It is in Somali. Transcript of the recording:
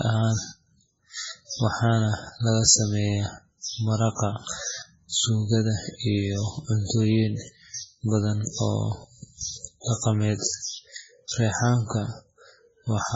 ah leh, waxaana laga sameeyaa maraqa, suugada, iyo cuntooyin badan oo dhaqameed. Reexanka waxaa